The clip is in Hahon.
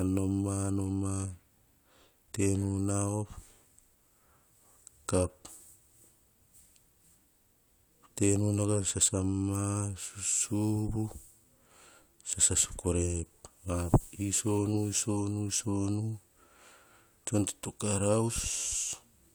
Noma, noma, noma te nu nau, ka te nu nau, sasama, an, susuvu iso nu, iso nu, tson ti to karraus